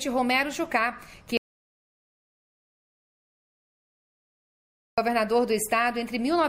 Romero Jucá, que governador do estado entre